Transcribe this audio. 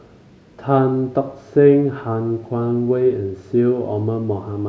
Tan Tock Seng Han Guangwei and Syed Omar Mohamed